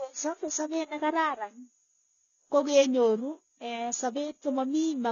kesaap sapeet ne kararan ko kenyoru sapeet ko mamii